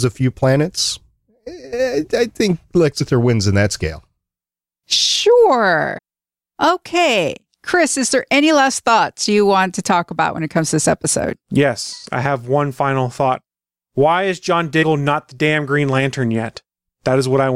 a few planets. I think Lex Luthor wins in that scale. Sure. Okay. Chris, is there any last thoughts you want to talk about when it comes to this episode? Yes, I have one final thought. Why is John Diggle not the damn Green Lantern yet? That is what I